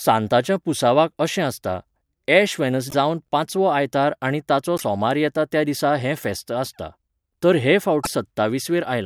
सांतांच्या पुरसावांक अशें आसता, एश वेनसडे जावन पांचवो आयतार आनी ताचो सोमार येता त्या दिसा हें फेस्त आसता. तर हे फावटी सत्तावीसवेर आयलां.